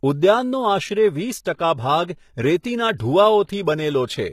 ઉદ્યાનનો આશરે વીસ ટકા ભાગ રેતીના ઢૂવાઓથી બનેલો છે.